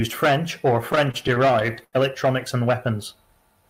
used French, or French-derived, electronics and weapons.